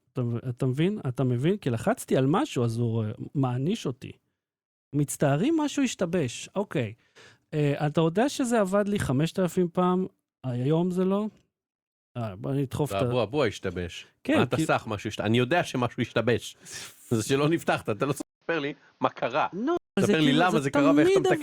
אתה, אתה מבין? אתה מבין? כי לחצתי על משהו, אז הוא מעניש אותי. מצטערים, משהו השתבש. אוקיי, uh, אתה יודע שזה עבד לי 5,000 פעם, היום זה לא? אה, בוא נדחוף את ה... הבוע השתבש. כן. אתה סך משהו השת... אני יודע שמשהו השתבש. זה שלא נפתחת, אתה לא צריך לספר לי מה קרה. נו, לא, no, אבל זה כאילו... ספר לי כאילו למה זה קרה ואיך אתה